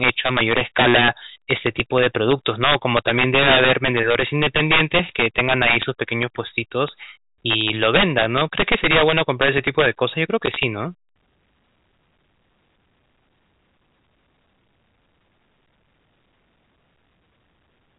hecho a mayor escala este tipo de productos, ¿no? Como también debe haber vendedores independientes que tengan ahí sus pequeños puestitos. Y lo vendan, ¿no? ¿Crees que sería bueno comprar ese tipo de cosas? Yo creo que sí, ¿no?